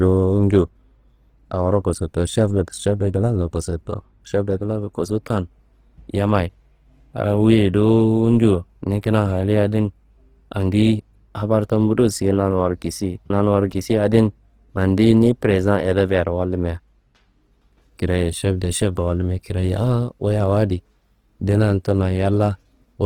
dowo ño. Aworo kosotowo šef šef de klas kosotowo, šef de klas kosotowowan yammayi a wuyiyei dowo ño, ni kina haliye adin andiyi habar taburo siye nanummaro kisiye. Nanummaro kisiye adin andiyi ni presa elevearo wallumia kiraye, šef de šef wallumia kiraye aa wu awo adi wuyi dunani tunu yalla